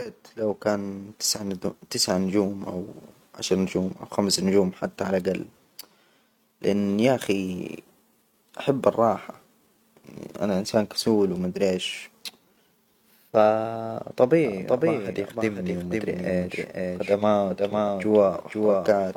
لو كان تسع تسع نجوم أو عشر نجوم أو خمس نجوم حتى على الأجل، لأن يا أخي أحب الراحة، أنا إنسان كسول وما أدري إيش، فطبيعي ما حد يخدمني ومادري إيش، وخدمات وأجواء وحركات،